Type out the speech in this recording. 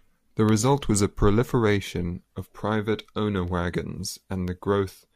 The result was a proliferation of private owner wagons, and growth